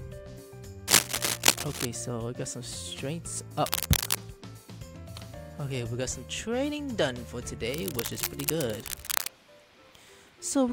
Okay, so I got some strengths up. Okay, we got some training done for today, which is pretty good. So we